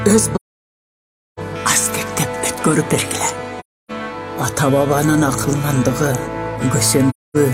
өз аскектеп өткөрүп бергиле ата бабанын ақылмандығы, көсөмдүгү